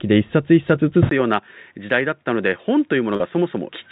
きで一冊一冊写すような時代だったので本というものがそもそも貴